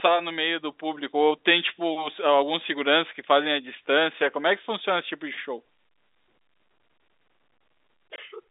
no meio do público, ou tem tipo os- alguns seguranças que fazem a distância. Como é que funciona esse tipo de show?